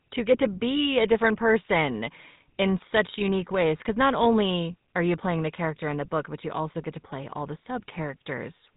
to get to be a different person in such unique ways because not only are you playing the character in the book, but you also get to play all the sub characters,